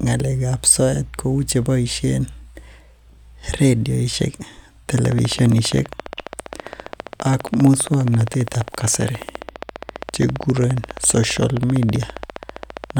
ngalekab soet kouu cheboishen redioishek, televisionishek ak muswoknotetab kasari chekuren social media